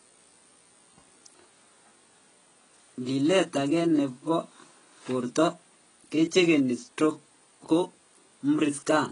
Lilet age nebo borto kechegeni stroke ko mri scan